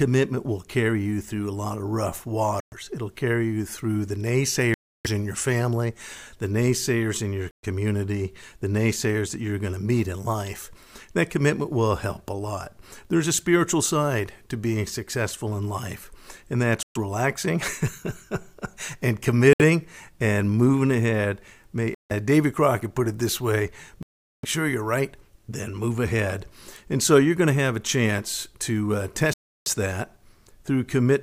commitment will carry you through a lot of rough waters. It'll carry you through the naysayers in your family, the naysayers in your community, the naysayers that you're going to meet in life. That commitment will help a lot. There's a spiritual side to being successful in life, and that's relaxing and committing and moving ahead May, uh, Davy Crockett put it this way make sure you're right, then move ahead. And so you're going to have a chance to uh, test that through commitment.